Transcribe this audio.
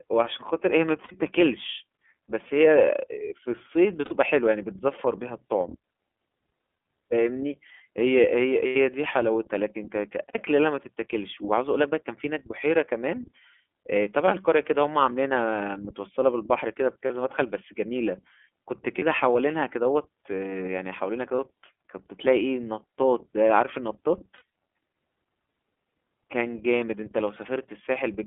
وعشان خاطر هي ما بتتاكلش بس هي في الصيد بتبقى حلوه يعني بتزفر بيها الطعم فاهمني هي هي هي دي حلاوتها لكن ك... كاكل لا ما تتاكلش وعاوز اقول لك بقى كان في هناك بحيره كمان إيه، تبع القرية كده هم عاملينها متوصلة بالبحر كده بكذا مدخل بس جميلة كنت كده حوالينها كدهوت إيه، يعني حوالينها كدهوت كنت تلاقي ايه نطاط ده عارف النطاط كان جامد انت لو سافرت الساحل